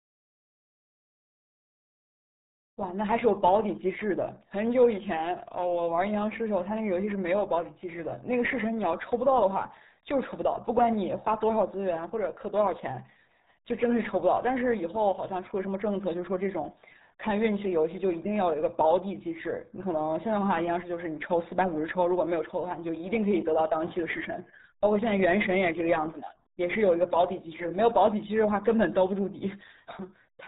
哇，那还是有保底机制的。很久以前，哦，我玩阴阳师的时候，它那个游戏是没有保底机制的。那个式神你要抽不到的话，就是抽不到，不管你花多少资源或者氪多少钱，就真的是抽不到。但是以后好像出了什么政策，就说这种看运气的游戏就一定要有一个保底机制。你可能现在的话，阴阳师就是你抽四百五十抽，如果没有抽的话，你就一定可以得到当期的式神。包括现在原神也是这个样子嘛，也是有一个保底机制的。没有保底机制的话，根本兜不住底，太